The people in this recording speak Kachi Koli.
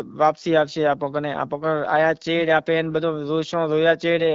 واپسی آوسے۔